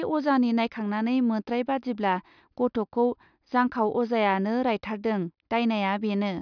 अजानि नायखांनानै मोत्राय बादिब्ला ग'थखौ जांखाव अजायानो रायथारदों दायनाया बेनो.